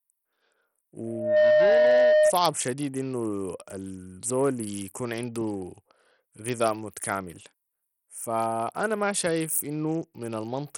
و بدونه صعب شديد أنو الزول يكون عندو غذاء متكامل، فأنا ما شايف أنو من المنطقة